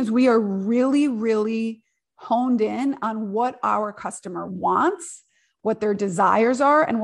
is we are really, really honed in on what our customer wants, what their desires are, and